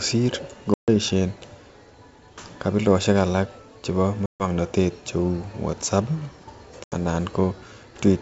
Kosir kabilosiek alakkouu WhatsApp anan kotuita.